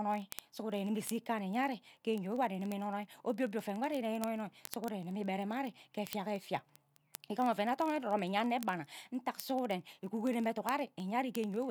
inoni sughuren igim ise ikana inye ari ghe enyo enwe ari igii inonoi obie bie ofen nwo ari ire enoinei sughuren igimi igbere mma ari ke efia ke efia igaha oven athon ererom inye anne gbana ntak sughure igugoro mma eduk ari inye ari ke enyo